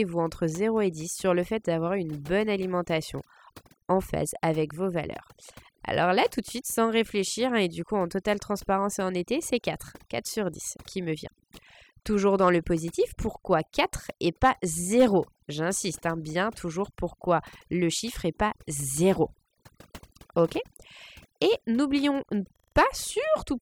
entre 0 et 10 sur le fait d'avoir une bonne alimentation en phase avec vos valeurs. Alors là, tout de suite, sans réfléchir, hein, et du coup en totale transparence et en été, c'est 4, 4 sur 10 qui me vient. Toujours dans le positif, pourquoi 4 et pas 0 J'insiste, hein, bien toujours pourquoi le chiffre est pas 0. Ok et n'oublions pas, surtout